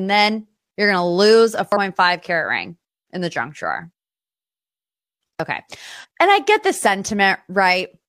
then you're going to lose a 4.5 carat ring in the junk drawer. Okay. And I get the sentiment, right?